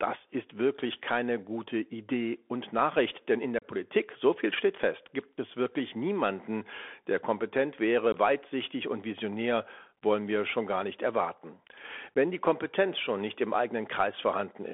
das ist wirklich keine gute Idee und Nachricht. Denn in der Politik, so viel steht fest, gibt es wirklich niemanden, der kompetent wäre, weitsichtig und visionär wollen wir schon gar nicht erwarten. Wenn die Kompetenz schon nicht im eigenen Kreis vorhanden